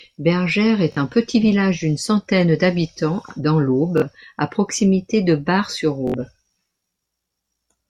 Bergères est un petit village d'une centaine d'habitants dans l'Aube, à proximité de Bar-sur-Aube.